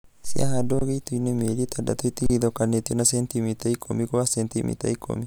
Cihandagwo gĩitoinĩ mĩeli itandatũ itigithũkanĩtio na sentimita ikũmi gwa sentimita ikũmi